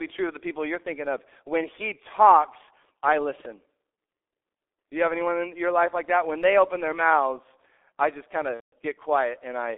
be true of the people you're thinking of when he talks, I listen. Do you have anyone in your life like that? When they open their mouths, I just kind of get quiet and I